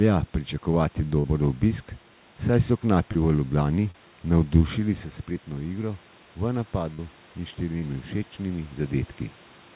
Velja pričakovati dober obisk, saj so knapi v Ljubljani navdušili s spretno igro v napadu in štirimi všečnimi zadetki.